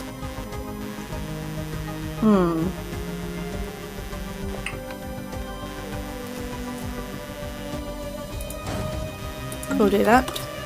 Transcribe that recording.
Hmm. We'll do that.